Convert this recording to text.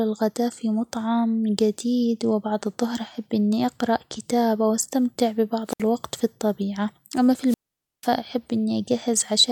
الغداء في مطعم جديد ،وبعد الضهر أحب إني أقرأ كتاب أو استمتع ببعض الوقت في الطبيعة ،أما في فاحب اني اجهز عشاء